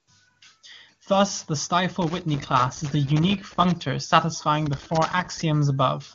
Thus the Stiefel-Whitney class is the unique functor satisfying the four axioms above.